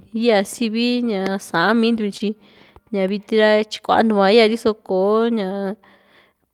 yaa sivi ña Sa'an mii ntiu tyi ña viti ra kuantua íyari so kò´o ña